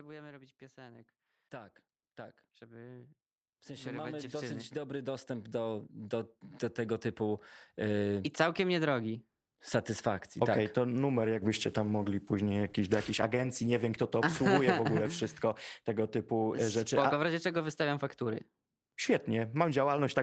potrzebujemy robić piosenek. Tak, tak. Żeby. W sensie mamy dziewczyny. dosyć dobry dostęp do, do, do tego typu. Yy... I całkiem niedrogi. Satysfakcji, tak. Okej, okay, tak. to numer jakbyście tam mogli później jakiś, do jakiejś agencji, nie wiem kto to obsługuje w ogóle wszystko, tego typu e, rzeczy. Spoko, A... w razie czego wystawiam faktury. Świetnie, mam działalność,